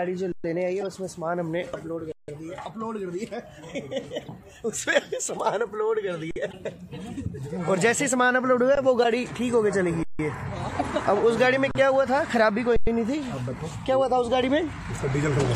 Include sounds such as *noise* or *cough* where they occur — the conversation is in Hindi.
गाड़ी जो लेने आई है उसमें सामान हमने अपलोड कर दिया अपलोड कर दिया *laughs* उसमें सामान अपलोड कर दिया और जैसे ही सामान अपलोड हुआ वो गाड़ी ठीक होके चली गई है अब उस गाड़ी में क्या हुआ था खराबी कोई नहीं थी क्या हुआ था उस गाड़ी में